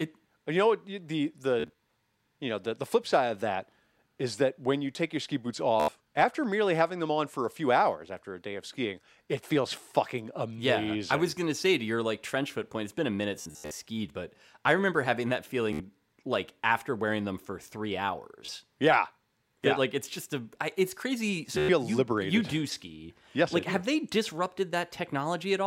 it, you know what the the you know, the, the flip side of that is that when you take your ski boots off, after merely having them on for a few hours after a day of skiing, it feels fucking amazing. Yeah, I was gonna say to your like trench foot point, it's been a minute since I skied, but I remember having that feeling like after wearing them for three hours. Yeah, yeah. like it's just a, I, it's crazy. So feel you, liberated. You do ski. Yes. Like, have they disrupted that technology at